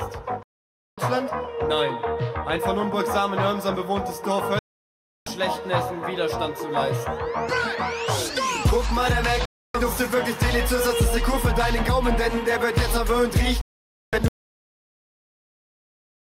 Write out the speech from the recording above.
Deutschland? Nein. Ein von Samen Hörnsern bewohntes Dorf hört schlechten Essen Widerstand zu leisten. Guck mal, der Mecker, der duftet wirklich deliziös, das ist die Kur für deinen Gaumen, denn der wird jetzt erwöhnt. Riech wenn du